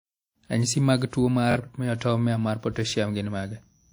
Ranyisi mag tuwo mar myotonia mar Potassium gin mage?